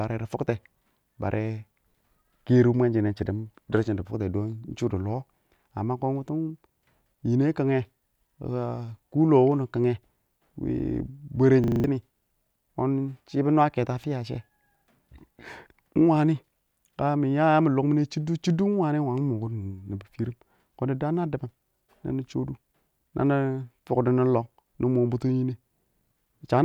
bare dɪ fʊktɛ, bare kerʊ mwenshine shɪdɔ shi fʊkte, ɪng shɔ dɪ lɔ, amma kɔn wʊtʊm nɪye kɪngnɛ a kʊ lɔ wʊnɪ kɪngnɛ, bɪ bwɛrɛn bɪnɪ shɪ bɪ nwa kɛtɔ a fiye shɛ, ɪng wanɪ ka mɪ ya, ya mɪ lɔng mine chiddʊ, chiddʊ ɪng wanɪ, ɪng mʊʊ mʊʊ nɪ kʊn dɪ daan ba dibim na nɪ shɔdʊ nanɪ fʊk dɔ nɪ lɔng nɪ mʊ bʊtin niye. shanɪ